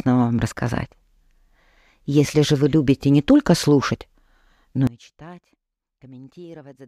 вам рассказать. Если же вы любите не только слушать, но и читать, комментировать,